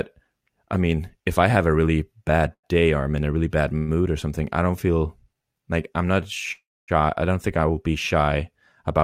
I mean if I have a really bad day or I'm in a really bad mood or something I don't feel like I'm not shy I don't think I will be shy about